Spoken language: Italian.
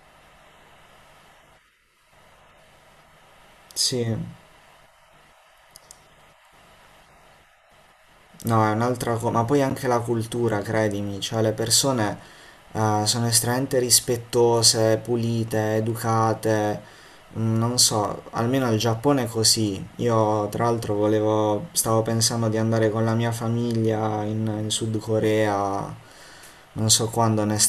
Sì. No, è un'altra cosa, ma poi anche la cultura, credimi, cioè le persone eh, sono estremamente rispettose, pulite, educate, mm, non so, almeno il Giappone è così. Io tra l'altro volevo, stavo pensando di andare con la mia famiglia in, in Sud Corea, non so quando